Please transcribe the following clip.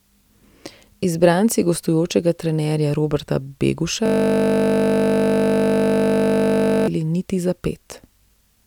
Izbranci gostujočega trenerja Roberta Beguša popustili niti za ped.